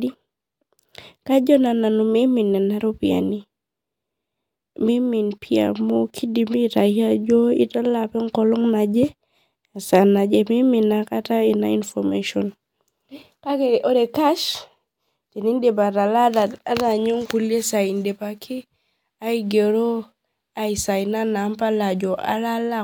kajo na nanu mimin nona ropiyani mimin pii amu kidimi aitau ajo italaa apa enkolong naje esaa naje mimin naakata, kakeore cash ata ingero aisgnia naa mpala ajo atalaa apa